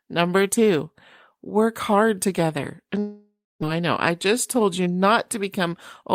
Number two, work hard together. And I know. I just told you not to become